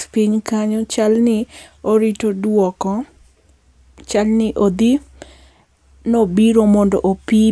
piny kanyo chal ni orito duoko. Chalni odhi nobiro mondo opime